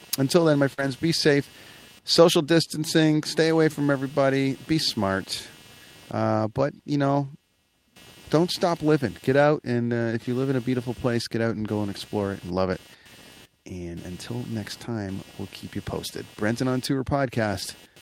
until then, my friends, be safe, social distancing, stay away from everybody, be smart. Uh, but, you know, don't stop living. Get out, and uh, if you live in a beautiful place, get out and go and explore it and love it. And until next time, we'll keep you posted. Brenton on Tour Podcast,